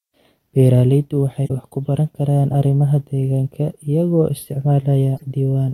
Beeraleydu waxay wax ku baran karaan arrimaha deegaanka iyagoo isticmaalaya diiwaan.